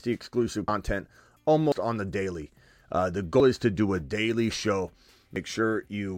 exclusive content almost on the daily. Uh, the goal is to do a daily show. Make sure you